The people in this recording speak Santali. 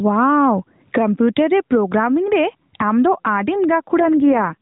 ᱳᱣᱟᱣ! ᱠᱚᱢᱯᱤᱭᱩᱴᱟᱨ ᱨᱮ ᱯᱨᱳᱜᱨᱟᱢᱤᱝ ᱨᱮ ᱟᱢ ᱫᱚ ᱟᱹᱰᱤᱢ ᱜᱟᱹᱠᱷᱩᱲᱟᱱ ᱜᱮᱭᱟ ᱾